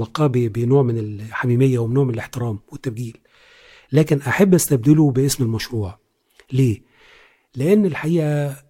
بنوع من الحميميه ومن نوع من الاحترام والتبجيل لكن أحب أستبدله باسم المشروع ليه؟ لأن الحقيقة